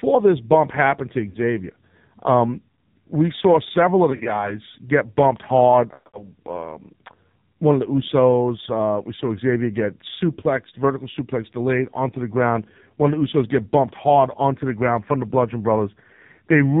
this bump happened to Xavier. Um, we saw several of the guys get bumped hard. Uh, um, one of the Usos, uh, we saw Xavier get suplexed, vertical suplex delayed onto the ground. One of the Usos get bumped hard onto the ground from the Bludgeon Brothers. They